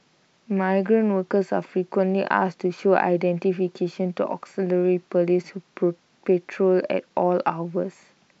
migrant workers are frequently asked to show identification to auxiliary Police patrol at all hours